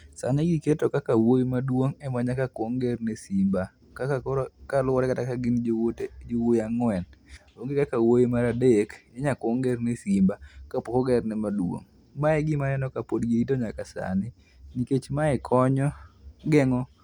sani giketo kaka wuoyi maduong' ema nyaka kuong gerne simba kaka koro kaluwore kata ka gin jowuoyi ang'wen, onge kaka wuoyi mar adek inya kuong gerne simba kapok ogerne maduong'. Mae e gima aneno kapod girito nyaka sani nikech mae konyo geng'o